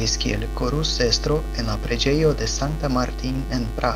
kiel korusestro en la Preĝejo de Sankta Martin en Prago.